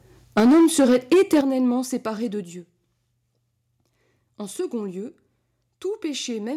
un homme serait éternellement séparé de Dieu. En second lieu, tout péché, même